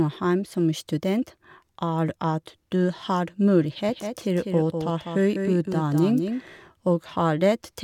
Trondheim som student, er at du har mulighet til å ta høy utdanning og har lett